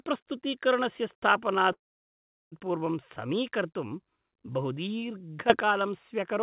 प्रस्तुतीकरणस्य स्थापनात् पूर्वं समीकर्तुं बहुदीर्घकालं स्व्यकरोत्।